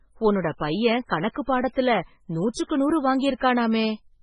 உன்னோட பையன் கணக்கு பாடத்துல நூற்றுக்கு நூறு வாங்கிருக்கானாமே